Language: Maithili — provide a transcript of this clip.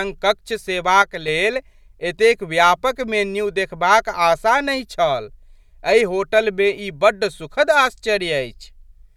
सङ्ग कक्ष सेवाक लेल एतेक व्यापक मेन्यू देखबाक आशा नहि छल। एहि होटलमे ई बड्ड सुखद आश्चर्य अछि!